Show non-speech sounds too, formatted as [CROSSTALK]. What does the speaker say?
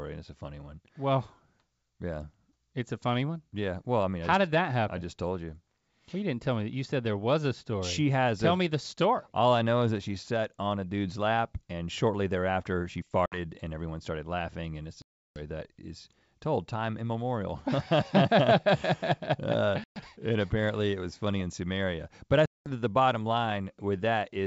and it's a funny one. Well, yeah, it's a funny one. Yeah. Well, I mean, I how just, did that happen? I just told you. Well, you didn't tell me that. You said there was a story. She has. Tell a, me the story. All I know is that she sat on a dude's lap, and shortly thereafter, she farted, and everyone started laughing. And it's that is told time immemorial. [LAUGHS] uh, and apparently it was funny in Sumeria. But I that the bottom line with that is